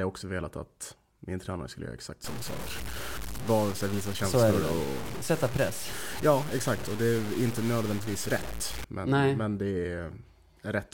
jag också velat att min tränare skulle göra exakt samma sak. Var, så här, visa känslor och... Sätta press. Ja, exakt. Och det är inte nödvändigtvis rätt. Men, Nej. men det är rätt